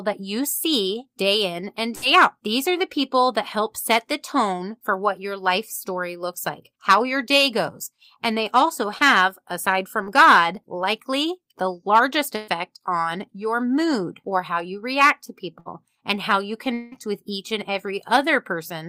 that you see day in and day out. These are the people that help set the tone for what your life story looks like, how your day goes. And they also have, aside from God, likely the largest effect on your mood or how you react to people and how you connect with each and every other person